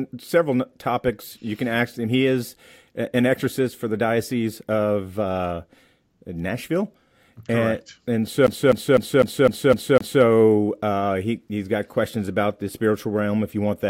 several topics. You can ask him. He is an exorcist for the Diocese of uh, Nashville. Correct. And, and so uh, he, he's got questions about the spiritual realm, if you want